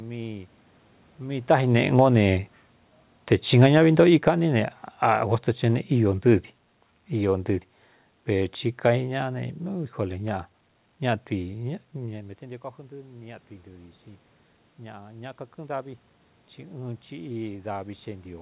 míi mii tájin neꞌe ngó ne te csī gan ñaꞌvi ntoꞌo ikaꞌ ní ne agosto ce ne io ntɨ́di iō ntɨdi vēchi kaiñaꞌa neijo l ñaꞌa ñaui mete ntio káju ntɨɨ nia tu intɨdi i ñaꞌa ñaꞌkakɨ́ꞌɨn dâvi ci ɨn chi í davi xe é ntio